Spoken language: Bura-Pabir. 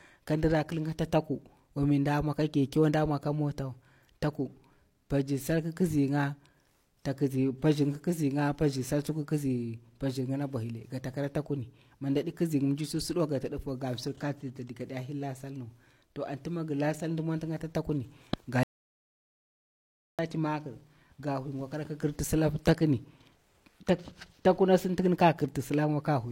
kandira kilnga ta taku wami nda mwo ka kekewa nda mwo ka motawa taku pashi sal ki kizinga takkiz pashirnga ki kizinga pashir sal tsu ki kizi pashirngana bohili gata kira takuni min nda di kizinga mji sussuduwa gata dufu gamsir ka tiri to gadata hir la sanliwa to anti migi la salni ndiki mwontinga ata takun ga sati makir ga huwi ngwa kara kikirti sila takuni ta taku na sintingi ka kikirti silango ka huwi